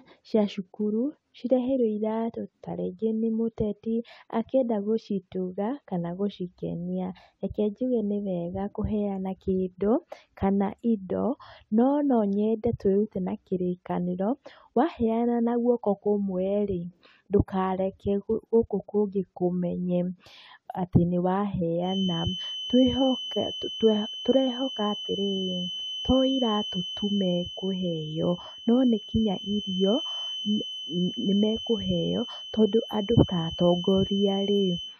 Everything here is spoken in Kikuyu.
cia cukuru ireheirwo iratũ ta rĩngĩ nĩ mũtetu akĩenda gũcituga kana gũcikenia , reke njuge nĩ wega kũheana kĩndũ kana indo na nonyende twĩrute na kĩrĩkanĩro waheana na guoko kũmwe rĩ, ndũkareke gũkũ kũngĩ kũmenye atĩ nĩ waheana, tũrehoka atĩrĩrĩ to iratũ tu makũheo ona nginya irio rĩ no makũheo, andũ ta ũtongoria